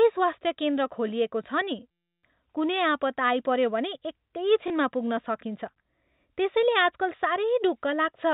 स्वास्थ्य केन्द्र खोलिएको छ नि। कुनै आपत् आइपऱ्यो भने एकै छिनमा पुग्न सकिन्छ। त्यसैले आजकल साह्रै ढुक्क लाग्छ।